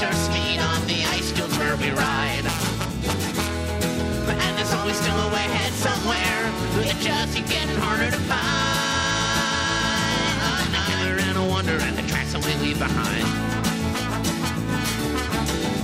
our speed on the ice fields where we ride. And there's always still a way ahead somewhere. With the just getting harder to find.